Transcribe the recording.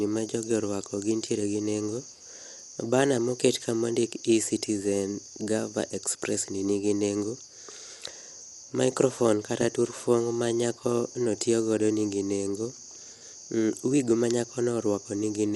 majogi orwako gintiere gi nengo. Bana moket ka mondik eCitizen gava express ni nigi nengo. Maikrofon kata turfuong' manyakono tiyogo nigi nengo . Wig manyakono orwako nigi